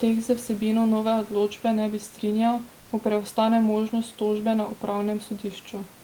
teh z vsebino nove odločbe ne bi strinjal, mu preostane možnost tožbe na upravnem sodišču.